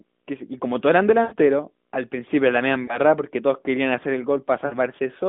que, y como todos eran delanteros, al principio la media barra porque todos querían hacer el gol para salvarse